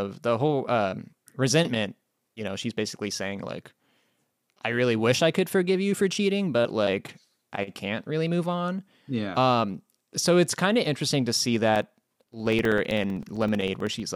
of the whole um resentment you know, she's basically saying like, I really wish I could forgive you for cheating, but like I can't really move on. Yeah. Um. So it's kind of interesting to see that later in Lemonade, where she's